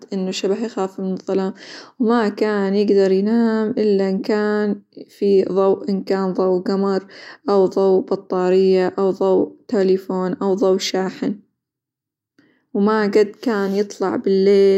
إنه شبح يخاف من الظلام، وما كان يقدر ينام إلا إن كان في ظوء، إن كان ظوء قمر، أو ظوء بطارية، أو ظوء تليفون، أو ظوء شاحن، وما قد كان يطلع بالليل